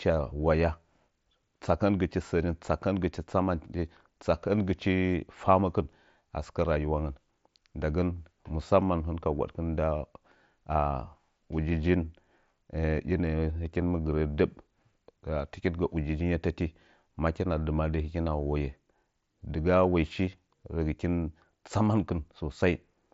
Hɨcha wayatsakə'əngichi səru tsakə əngɨchi tsama tsakə'ən gɨchi famɨkɨn a sɨkə rayiwa ngən ndagən musaman hɨn ka gwadkɨn nda eh ujiujin eh inə'ə hɨkin mɨ gɨrə dəm tɨkin gi iyiji ngetəti makina dɨmadɨ hɨkina wowoye dɨgaa waich rəgɨkin tsamankɨn susai